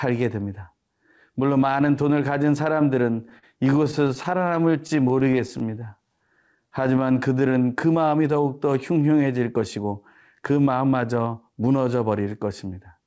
살게 됩니다. 물론 많은 돈을 가진 사람들은 이곳에서 살아남을지 모르겠습니다. 하지만 그들은 그 마음이 더욱더 흉흉해질 것이고 그 마음마저 무너져 버릴 것입니다.